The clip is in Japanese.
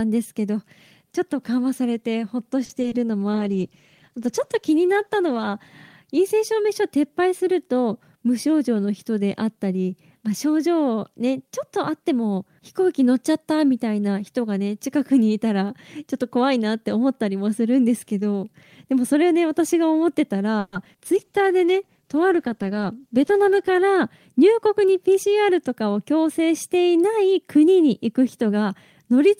んですけどちょっと緩和されてほっとしているのもありあとちょっと気になったのは陰性証明書撤廃すると無症状の人であったり、まあ、症状ねちょっとあっても飛行機乗っちゃったみたいな人がね近くにいたらちょっと怖いなって思ったりもするんですけどでもそれをね私が思ってたらツイッターでねとある方がベトナムから入国に PCR とかを強制していない国に行く人が乗り